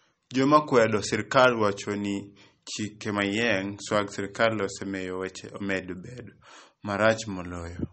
Joma kwedo sirkal wacho ni chike manyien mag sirikal osemiyo weche omedo bedo marach moloyo.